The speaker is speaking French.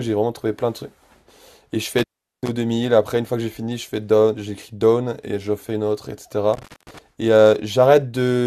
j'ai vraiment trouvé plein de trucs. Et je fais deux mille Après, une fois que j'ai fini, je fais Down, j'écris Down et je fais une autre, etc. Et euh, j'arrête de,